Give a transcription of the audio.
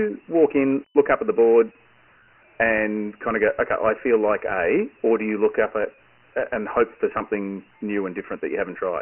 walk in, look up at the board, and kind of go, okay, I feel like A, or do you look up at and hope for something new and different that you haven't tried?